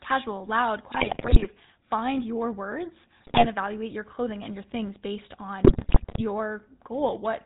casual loud quiet brave find your words and evaluate your clothing and your things based on your goal what